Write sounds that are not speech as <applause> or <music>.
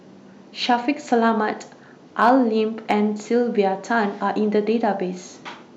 Shaffiq Selamat Al Lim and Sylvia Tan Are in The Database <noise>